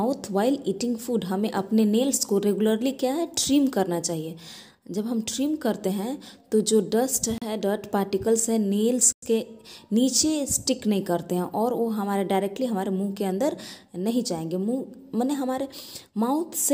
mouth while eating food. hame apne nails ko regularly kya hai trim karna chahiye जब हम trim करते हैं तो जो डस्ट है डर्ट पार्टिकल्स है नेल्स के नीचे स्टिक नहीं करते हैं और वो हमारे डायरेक्टली हमारे मुंह के अंदर नहीं जाएंगे मुंह मैंने हमारे माउथ से